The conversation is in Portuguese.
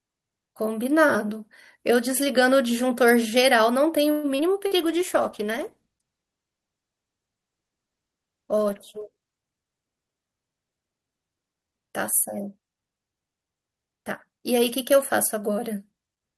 Combinado. Eu desligando o disjuntor geral, não tem mínimo perigo de choque, né? Ótimo, tá certo. Tá. E aí, o que que eu faço agora?